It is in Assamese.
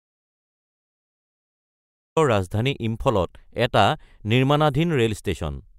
ইম্ফল ৰাজধানী ইম্ফলত এটা নিৰ্মাণাধীন ৰেল ষ্টেচন।